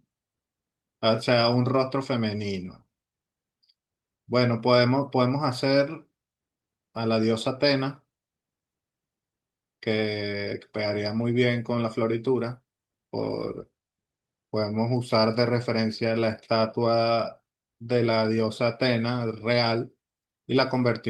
ah, o sea, un rostro femenino. Bueno, podemos, podemos hacer a la diosa Atena, que pegaría muy bien con la floritura. Por- podemos usar de referencia la estatua de la diosa Atena real y la convertimos